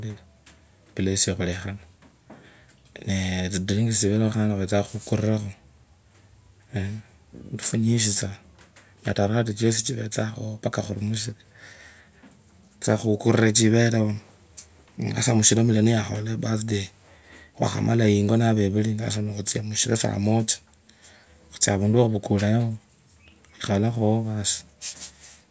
esherehe kidogo. Neee tsi drink tsiverewo khuvenza khukurirakho vundu funyinji tsaa sasa mushiru milia nimwakhola mwebirthday nikhakhamwa yingo navevuli nikhutsa mushiro saa moja nikhutsia avundu wakhuvukule yao khukhala khowo vaasi